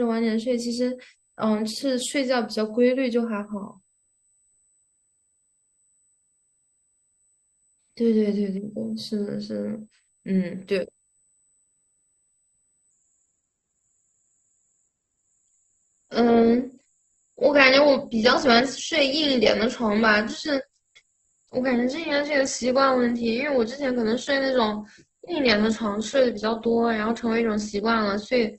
晚点睡，其实，嗯，是睡觉比较规律就还好。对对对对对，是的，是的，嗯，对。嗯，我感觉我比较喜欢睡硬一点的床吧，就是我感觉这应该是一个习惯问题，因为我之前可能睡那种硬一点的床睡的比较多，然后成为一种习惯了，所以